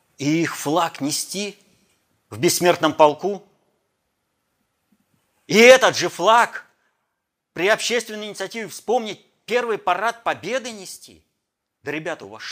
И их флаг нести в бессмертном полку – и этот же флаг при общественной инициативе вспомнить первый парад победы нести. Да, ребята, у вас